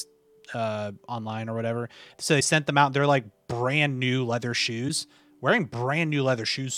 uh, online or whatever. So they sent them out. They're like brand new leather shoes wearing brand new leather shoes